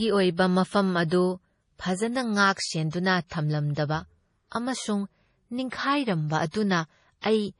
ꯑꯣꯏꯕ ꯃꯐꯝ ꯑꯗꯨ ꯐꯖꯅ ꯉꯥꯛꯁꯦꯟꯗꯨꯅ ꯊꯝꯂꯝꯗꯕ ꯑꯃꯁꯨꯡ ꯅꯤꯡꯈꯥꯏꯔꯝꯕ ꯑꯗꯨꯅ ꯑꯩ